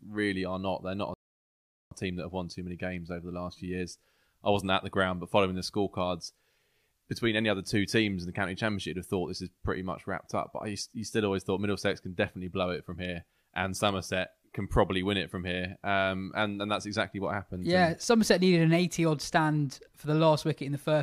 really are not. They're not a team that have won too many games over the last few years. I wasn't at the ground, but following the scorecards between any other two teams in the county championship, have thought this is pretty much wrapped up. But I, you still always thought Middlesex can definitely blow it from here, and Somerset can probably win it from here. Um, and, and that's exactly what happened. Yeah, and Somerset needed an 80 odd stand for the last wicket in the first